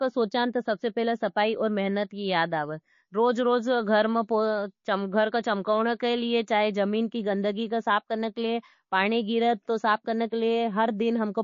सोचान तो सबसे पहले सफाई और मेहनत की याद आवज। रोज-रोज घर का चमकाउन के लिए, चाहे जमीन की गंदगी का साफ करने के लिए, पाणी गिरत तो साफ करने के लिए, हर दिन हमका